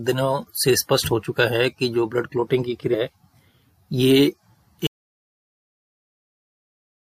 अध्ययनों से स्पष्ट हो चुका है कि जो ब्लड क्लोटिंग की क्रिया है ये